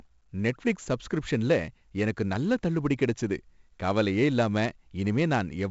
Netflix சப்ஸ்கிரிப்ஷன்ல எனக்கு நல்ல தள்ளுபடி கிடைச்சுது. கவலையே இல்லாம இனிமே நான்